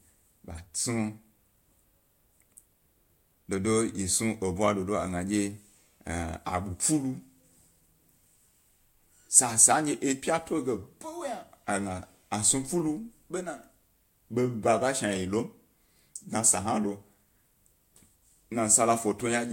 ḃwa snu, dodo yi snu ebwa dodo a gna yi ḃu pnulo, sa sandye epya tu bawo yna agna yi snu pnulo bena ḃaba sha wo yi lom dna sa hna lo, nasara foto dye